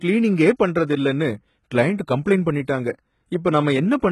கிளீனிங்கே பண்றதில்லனு client complain பண்ணிட்டாங்க, இப்ப நாம என்ன